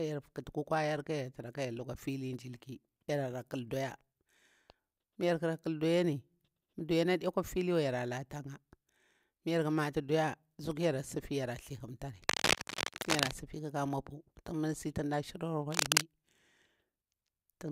kukwa yaru ka yar tura lukwa filin jirki yara ra ƙal doya mu yarkha ra ƙal doyani mah doyari ade kwa filiniwa yara tura la ta'nya i yarku mata doya zuku yara sifiya yara thihumtari tum yara sifi ƙakari maupu tun mu mda sifi mda shiruwari akwa imi tun